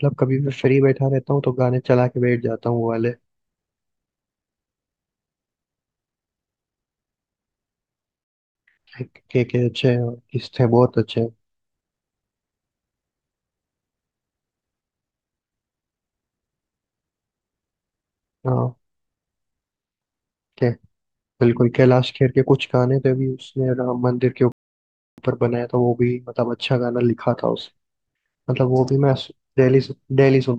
मतलब कभी भी फ्री बैठा रहता हूँ तो गाने चला के बैठ जाता हूँ वो वाले के के अच्छे हैं और किस थे बहुत अच्छे हैं। हाँ के बिल्कुल कैलाश खेर के कुछ गाने थे भी उसने राम मंदिर के ऊपर बनाया था वो भी मतलब अच्छा गाना लिखा था उसने। मतलब वो भी मैं डेली डेली सुनता